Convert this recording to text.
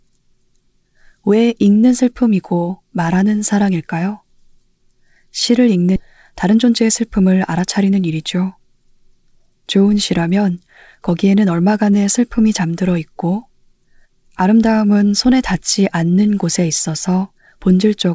왜 읽는 슬픔이고 말하는 사랑일까요? 시를 읽는 다른 존재의 슬픔을 알아차리는 일이죠. 좋은 시라면 거기에는 얼마간의 슬픔이 잠들어 있고 아름다움은 손에 닿지 않는 곳에 있어서 본질적으로